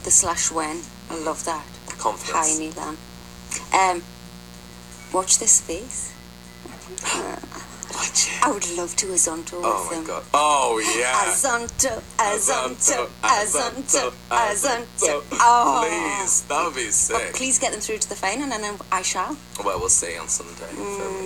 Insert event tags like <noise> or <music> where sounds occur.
the slash when. I love that. Confidence. Hi Neelam. Um, watch this face. Uh, <laughs> Would you? I would love to Azonto Oh my god. Oh yeah. Azonto, Azonto, Azonto, Azonto. Oh. Please, that would be sick. Well, please get them through to the final and then I shall. Well, we'll see on Sunday if, if I'm hmm.